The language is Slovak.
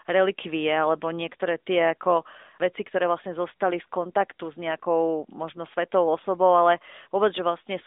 relikvie, alebo niektoré tie ako veci, ktoré vlastne zostali z kontaktu s nejakou možno svetou osobou, ale vôbec, že vlastne sú